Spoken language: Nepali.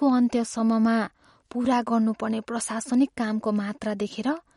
अन्त्यसम्ममा पुरा गर्नुपर्ने प्रशासनिक कामको मात्रा देखेर